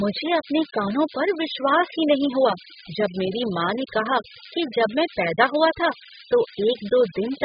मुझे अपने कानों पर विश्वास नहीं हुआ जब मेरी माँ ने कहा कि जब मैं पैदा हुआ था तो एक दो दिन